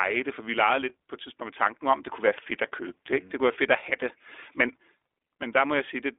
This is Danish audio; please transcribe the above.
eje det, for vi legede lidt på et tidspunkt med tanken om, at det kunne være fedt at købe det, ikke? Mm. det kunne være fedt at have det. Men, men der må jeg sige, det,